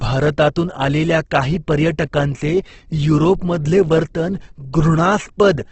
भारतातून आलेल्या काही पर्यटकांचे युरोपमधले वर्तन घृणास्पद